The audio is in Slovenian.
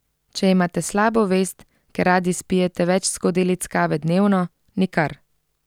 Če imate slabo vest, ker radi spijete več skodelic kave dnevno, nikar.